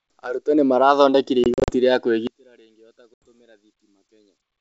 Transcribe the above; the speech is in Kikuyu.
arutwo nĩmarathondekire igoti rĩa kwĩgitĩra rĩngĩhota gũtũmĩra thitima Kenya